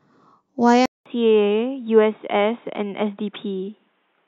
Y M C A U S S and S D P